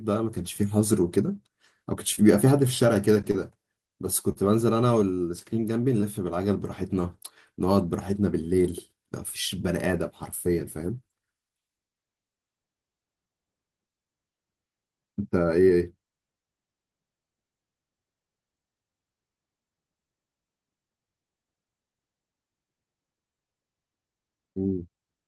بقى ما كانش فيه حظر وكده او كانش فيه بيبقى في حد في الشارع كده كده بس كنت بنزل انا والسكرين جنبي نلف بالعجل براحتنا نقعد براحتنا بالليل ما فيش بني ادم حرفيا فاهم انت ايه إيه. مم،